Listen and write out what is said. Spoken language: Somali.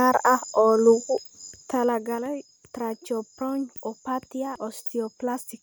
gaar ah oo loogu talagalay tracheobronchopathia osteoplastica